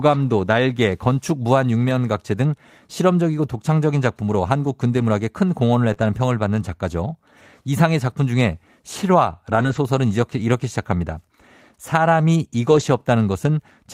오감도, 날개, 건축, 무한, 육면각체 등 실험적이고 독창적인 작품으로 한국 근대문학에 큰 공헌을 했다는 평을 받는 작가죠. 이상의 작품 중에 실화라는 소설은 이렇게, 이렇게 시작합니다. 사람이 이것이 없다는 것은